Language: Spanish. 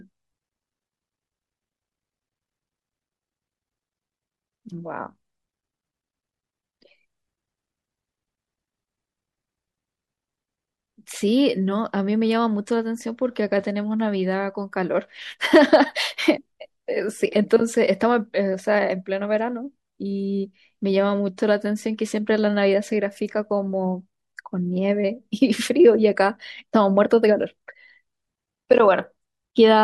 Wow. Sí, no, a mí me llama mucho la atención porque acá tenemos Navidad con calor. Eh, Sí, entonces estamos, eh, o sea, en pleno verano y me llama mucho la atención que siempre la Navidad se grafica como con nieve y frío y acá estamos muertos de calor. Pero bueno, queda